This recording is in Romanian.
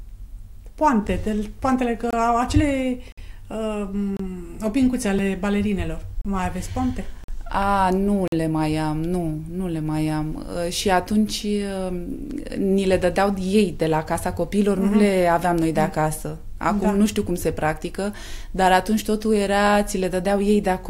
Poante, de, poantele, că au acele uh, opincuțe ale balerinelor. Mai aveți poante? A, nu le mai am, nu, nu le mai am. Uh, și atunci uh, ni le dădeau ei de la casa copiilor, uh-huh. nu mhm. le aveam noi de mhm. acasă. Acum da. nu știu cum se practică, dar atunci totul era, ți le dădeau ei de acolo.